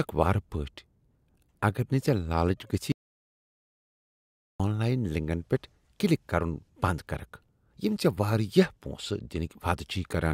وارٕ پٲٹھۍ اگر نہٕ ژےٚ لالٕچ گژھی آن لاین لنٛکن پیٹھ کلک کرن بنٛد کرکھ یم ژےٚ واریاہ پونٛسہٕ دنک وعدٕ چھ کران۔